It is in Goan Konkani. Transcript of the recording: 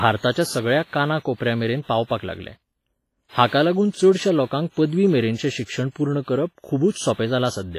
भारताच्या सगळ्या कानाकोपऱ्यामेरेन पावपाक लागलें. हाका लागून चडश्या लोकांक पदवी मेरेनचें शिक्षण पूर्ण करप खुबूच सोपें जालां सध्या.